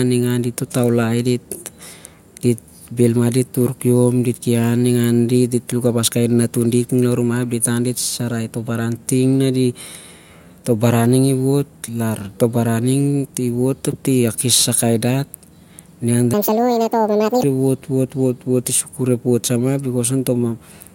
ningan dit tatulai mete'k, ningan dit bhel mah dit turkiom, dit liu kabas kai nanatun dit, toh baran ning na- i- wo't khon akes sasakai dat ting